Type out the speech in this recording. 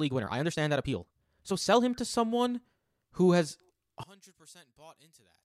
league winner. I understand that appeal. So sell him to someone who has 100% bought into that.